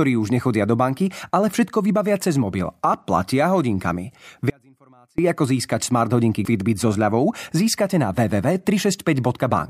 ktorí už nechodia do banky, ale všetko vybavia cez mobil a platia hodinkami. Viac ako získať smart hodinky Fitbit so zľavou, získate na www.365.bank.